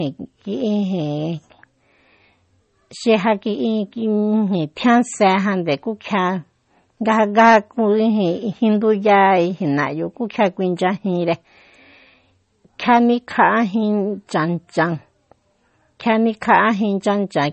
ijin- ijin xi ja ijin tjian se jande ku kjia ngaja- ngaja jinduya na'yu ku kjia kuinchyajínre kjia nikja'ajin chan chan- kjia nikja'ajin chan chan